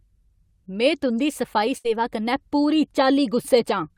में तुं'दी सफाई सेवा कन्नै पूरी चाल्ली गुस्से च आं।